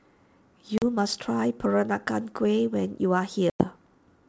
you must try Peranakan Kueh when you are here